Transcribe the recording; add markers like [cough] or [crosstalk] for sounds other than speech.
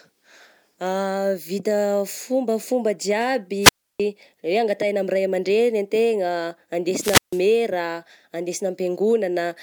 ah, [hesitation] vita fombafomba jiaby, eo angatahigna amy ray aman-dreny an-tegna, andesigna maire ah, andesigna am-piangonana,